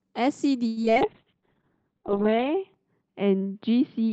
S C D F AWARE and G C